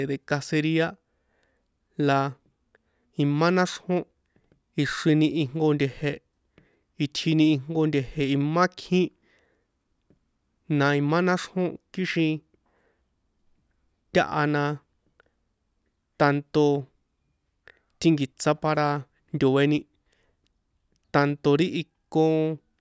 ri caceria la imá náxrjón ixrini ijnko nte̱je̱ itjini ijnko nte̱je̱ imá iknko nte̱je̱jín na imá náxrjón kixin taha na tanto tjinkiṭsa para ntoe̱ni tanto ri iko